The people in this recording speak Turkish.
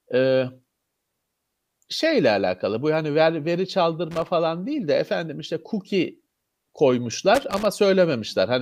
Ee, şeyle alakalı bu yani ver, veri çaldırma falan değil de efendim işte cookie koymuşlar ama söylememişler.